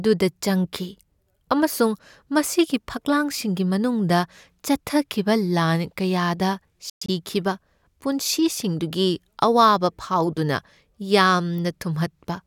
ꯑꯗꯨꯗ ꯆꯪꯈꯤ ꯑꯃꯁꯨꯡ ꯃꯁꯤꯒꯤ ꯐꯛꯂꯥꯡꯁꯤꯡꯒꯤ ꯃꯅꯨꯡꯗ ꯆꯠꯊꯈꯤꯕ ꯂꯥꯟ ꯀꯌꯥꯗ ꯁꯤꯈꯤꯕ ꯄꯨꯟꯁꯤꯁꯤꯡꯗꯨꯒꯤ ꯑꯋꯥꯕ ꯐꯥꯎꯗꯨꯅ ꯌꯥꯝꯅ ꯊꯨꯝꯍꯠꯄ